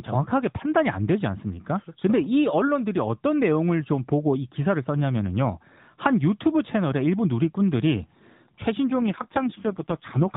정확하게 판단이 안 되지 않습니까? 그렇 근데 이 언론들이 어떤 내용을 좀 보고 이 기사를 썼냐면은요. 한 유튜브 채널에 일부 누리꾼들이 최신종이 학창 시절부터 잔혹한